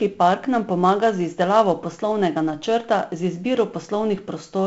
park nam pomaga z izdelavo poslovnega načrta, z izbiro poslovnih prostorov,